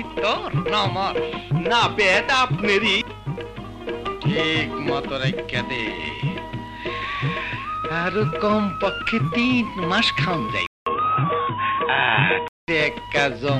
তোর না আমার না পেট আপনারই ঠিক মতো রেখে দেয় আরো কম পক্ষে তিন মাস খাম যাইব টেকা